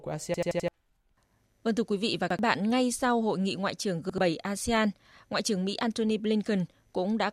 của ASEAN. Vâng thưa quý vị và các bạn, ngay sau hội nghị ngoại trưởng G7 ASEAN, ngoại trưởng Mỹ Antony Blinken cũng đã